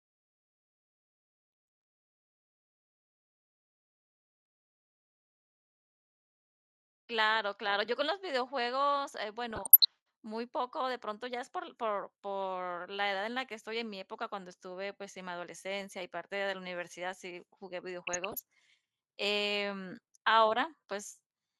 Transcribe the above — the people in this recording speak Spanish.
Claro, claro. Yo con los videojuegos, eh, bueno, muy poco, de pronto ya es por por por la edad en la que estoy, en mi época, cuando estuve, pues, en mi adolescencia y parte de la universidad, sí jugué videojuegos. Em, ahora, pues,